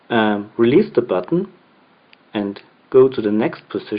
Um, release the button and go to the next position,